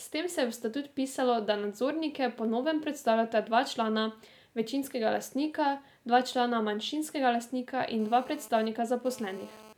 S tem se je v statut vpisalo, da nadzornike po novem predstavljata dva člana večinskega lastnika, dva člana manjšinskega lastnika in dva predstavnika zaposlenih.